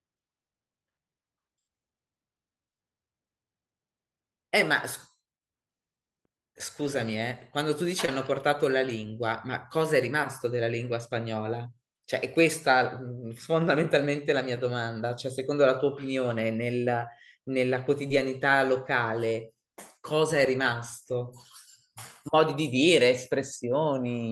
eh, ma s- Scusami, eh, quando tu dici hanno portato la lingua, ma cosa è rimasto della lingua spagnola? Cioè, è questa mh, fondamentalmente la mia domanda. Cioè, secondo la tua opinione, nel- nella quotidianità locale, cosa è rimasto? Modi di dire, espressioni.